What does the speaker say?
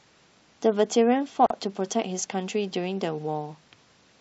the veteran fought to protect his country during the war